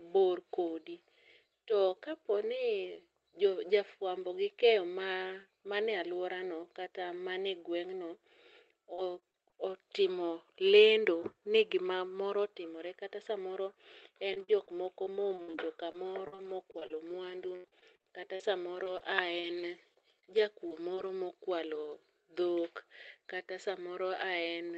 bor kodi, to kaponi jo jafwambo gi keyo ma mane alwora no kata mane gweng'no otimo lendo ni gima moro otimore. Kata samaoro en jok moko momonjo kamoro mokwalo mwandu, kata samoro aen jakuo moro mokwalo dhok. Kata samoro a en